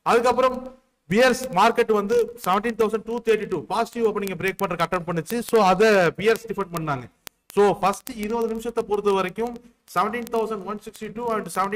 அதுக்கப்புறம் bears market வந்து seventeen thousand two thirty two positive opening break பண்றதுக்கு attempt பண்ணுச்சு ஸோ அதை பியர்ஸ் டிஃபன் பண்ணாங்க ஸோ ஃபர்ஸ்ட் இருபது நிமிஷத்தை பொறுத்த வரைக்கும் seventeen thousand one sixty two and seventeen